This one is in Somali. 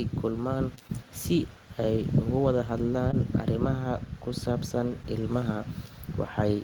kulmaan si ay uga wada hadlaan arrimaha ku saabsan ilmaha, waxay